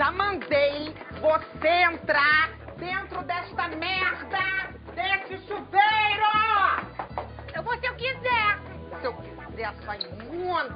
mandei você entrar dentro desta merda, deste chuveiro! Eu vou se eu quiser! Se eu quiser, sua imunda!